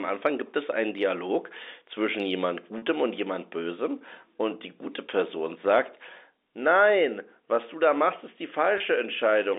Anfang gibt es einen Dialog zwischen jemand Gutem und jemand Bösem. Und die gute Person sagt, nein, was du da machst, ist die falsche Entscheidung.